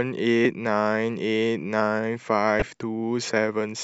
eight nine eight nine five two seven